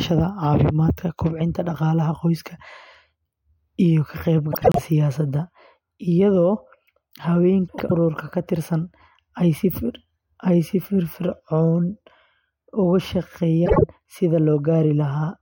caafimaadka, kobcinta dhaqaalaha qoyska, iyo ka qaybgalka siyaasadda, iyadoo haweenka ururkan ka tirsan ay si firfircoon uga shaqeeyaan sidii loo gaari lahaa